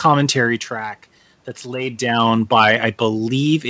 commentary track that's laid down by I believe